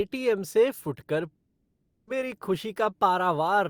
ATM. से फुटकर मेरी खुशी का पारावार